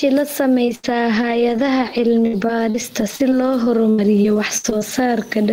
la samaysaa hay'adaha cilmi-baadhista si loo horumariyo wax-soo-saarka